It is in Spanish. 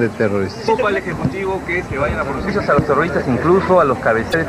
de terroristas. preocupa el Ejecutivo que se vayan a producir juicios a los terroristas, incluso a los cabecillas de